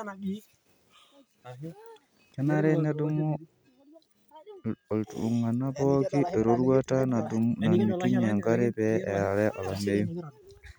kenare nedumu oltunganaa pooki eroruata namitunyie enkare pe earare olamayu.